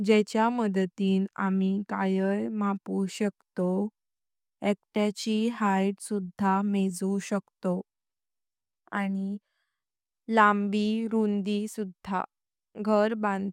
जेच्य मदातिन आम्ही काये मापू शकतो एकट्याची हाइट सुद्धा मेजू शकतो आणि लंबी रुंदी सुद्धा। घर